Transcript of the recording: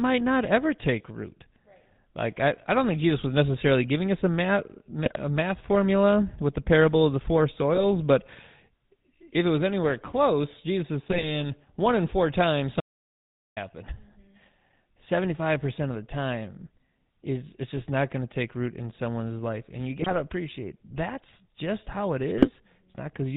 might not ever take root. Like I, I don't think Jesus was necessarily giving us a math a math formula with the parable of the four soils, but if it was anywhere close, Jesus is saying one in four times happen. Mm-hmm. Seventy five percent of the time, is it's just not going to take root in someone's life, and you got to appreciate that's just how it is. It's not because